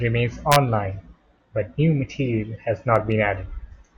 remains online, but new material has not been added.